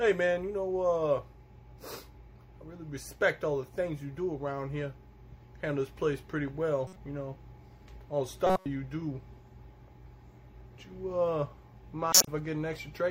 Hey, man, you know, uh, I really respect all the things you do around here. Handle this place pretty well, you know. All the stuff that you do. Do you, uh, mind if I get an extra tray,